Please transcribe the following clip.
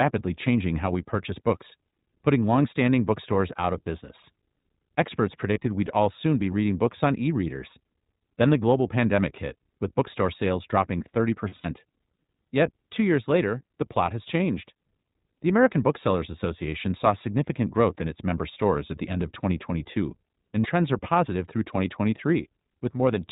rapidly changing how we purchase books, putting long standing bookstores out of business. Experts predicted we'd all soon be reading books on e readers. Then the global pandemic hit, with bookstore sales dropping 30%. Yet, two years later, the plot has changed. The American Booksellers Association saw significant growth in its member stores at the end of 2022, and trends are positive through 2023, with more than